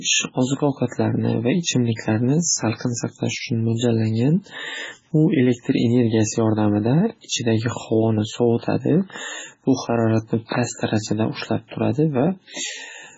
oziq ovqatlarni va ichimliklarni salqin saqlash uchun mo'ljallangan. U elektr energiyasi yordamida ichidagi havoni sovutadi. Bu haroratni pas darajada ushlab turadi va